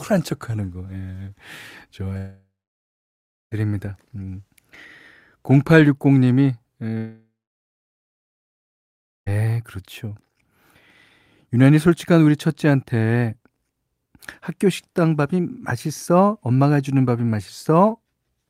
척하는 거. 예. 좋아요. 드립니다. 음. 0860님이 예, 예, 그렇죠. 유난히 솔직한 우리 첫째한테 학교 식당 밥이 맛있어? 엄마가 해주는 밥이 맛있어?